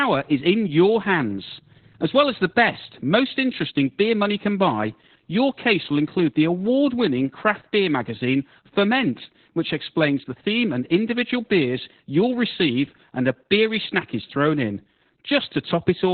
power is in your hands. As well as the best, most interesting beer money can buy, your case will include the award winning craft beer magazine Ferment, which explains the theme and individual beers you'll receive, and a beery snack is thrown in, just to top it all